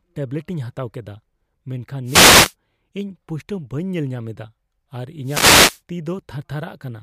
ᱴᱮᱵᱞᱮᱴᱤᱧ ᱦᱟᱛᱟᱣ ᱠᱮᱫᱟ, ᱢᱮᱱᱠᱷᱟᱱ ᱱᱤᱛ ᱫᱚ ᱤᱧ ᱯᱩᱥᱴᱟᱹᱣ ᱵᱟᱹᱧ ᱧᱮᱞᱧᱟᱢ ᱮᱫᱟ ᱟᱨ ᱤᱧᱟᱹᱜ ᱛᱤ ᱫᱚ ᱛᱷᱟᱨᱛᱷᱟᱨᱟᱜ ᱠᱟᱱᱟ